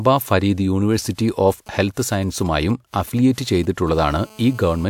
Farid university of health സയൻസസുമായും affiliate ചെയ്തിട്ടുള്ളതാണ് ഈ ഗവൺമെന്റ്